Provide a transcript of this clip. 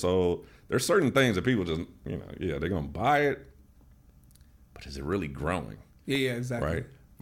oversold. There's certain things that people just, you know, yeah, they're going to buy it, but is it really growing? Yeah, yeah, exactly. Right? If